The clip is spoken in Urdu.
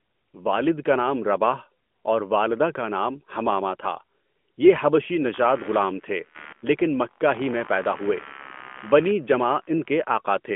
والد کا نام رَباح اور والدہ کا نام حمامہ تھا۔ یہ حبشی نژاد غلام تھے لیکن مکہ ہی میں پیدا ہوئے، بنی جمح ان کے آقا تھے۔